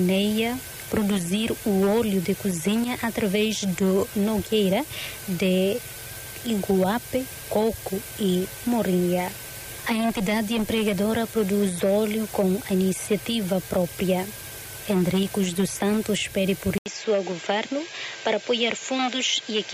planeia produzir o óleo de cozinha através do nogueira de iguape, coco e morinha. A entidade empregadora produz óleo com a iniciativa própria. Henricos dos Santos espere por isso ao governo para apoiar fundos e